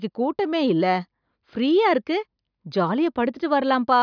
கூட்டமே இல்ல. ஃப்ரீயா இருக்கு, ஜாலியா படுத்துட்டு வரலாம்பா.